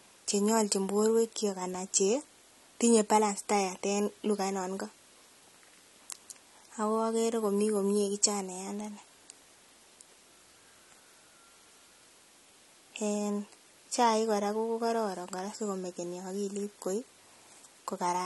chenyolchin borwek kyok anan chetinye balanced diet en lugait non ingo. Ako okere komii komie kijanayandani en chaik kora kokororon kora sikomekeni akilit ko